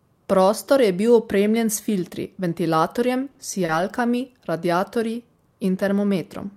Prostor je bil opremljen s filtri, ventilatorjem, sijalkami, radiatorji in termometrom.